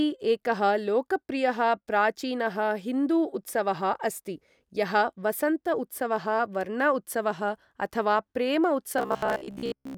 एकः लोकप्रियः प्राचीनः हिन्दू उत्सवः अस्ति, यः वसन्त उत्सवः, वर्ण उत्सवः अथवा प्रेम उत्सवः इति अपि